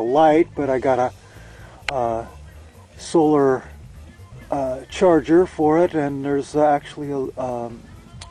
light, but I got a solar uh, charger for it, and there's actually a, um,